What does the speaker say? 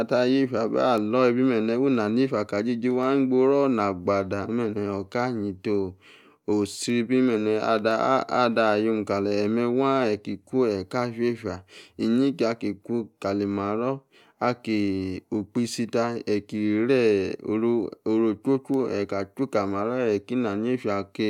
akor trie, izin, apu-on, ta, yefia aba, lor-ibi bene, wu, na yefia kali, jiji wav, igboru, ina, gbade, bene, oh, ka, ayeta, oh oyibi bene ada ayion kaleme-waa, eki ku, eka fie-yefia, iyin kie, aki, ku, kalimaro, aki okpo isi-ta, ekie, ri-eeh, oru ocho-chu, eka, cha kali, maro, eki, na, yefia,